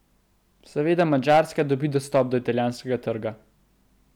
Seveda, Madžarska dobi dostop do italijanskega trga.